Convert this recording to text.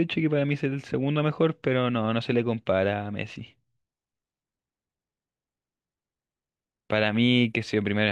he dicho que para mí es el segundo mejor, pero no, no se le compara a Messi. Para mí, que sé yo, primero